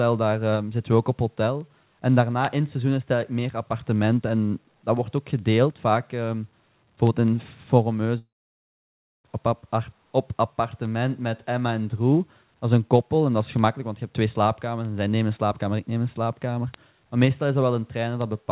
daar ehm, zitten we ook op hotel. En daarna in het seizoen is het meer appartement en dat wordt ook gedeeld vaak. Ehm, bijvoorbeeld in Formeus op, op, appartement met Emma en Drew. Dat is een koppel en dat is gemakkelijk, want je hebt twee slaapkamers en zij nemen een slaapkamer, ik neem een slaapkamer. Maar meestal is dat wel een trainer dat bepaalt